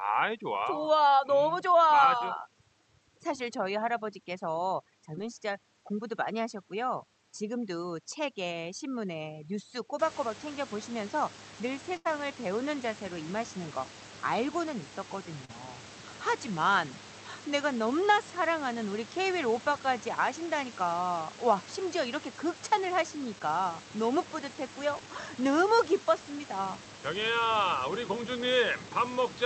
아이 좋아. 좋아. 너무 음, 좋아. 맞아. 사실 저희 할아버지께서 젊은 시절 공부도 많이 하셨고요. 지금도 책에, 신문에, 뉴스 꼬박꼬박 챙겨보시면서 늘 세상을 배우는 자세로 임하시는 거 알고는 있었거든요. 하지만 내가 넘나 사랑하는 우리 케이윌 오빠까지 아신다니까. 와, 심지어 이렇게 극찬을 하시니까 너무 뿌듯했고요. 너무 기뻤습니다. 경혜야, 우리 공주님 밥 먹자.